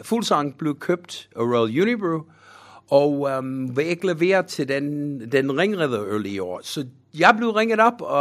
Fuglsang blev købt af Royal Unibrew, og um, øhm, var ikke leveret til den, den ringredder øl i år. Så jeg blev ringet op